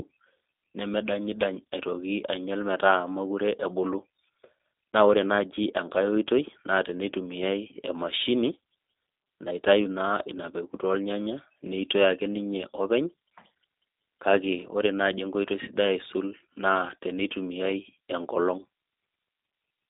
neme danyidany aitoki metaa meekure ebulu. Naa ore naaji enkai oitoi naa tenetumia emashini naitayu naa inapeku toornyanya neitoi ake ninye openy. Kake ore naaji enkoitoi sidai aisul naa teneitumiai enkolong.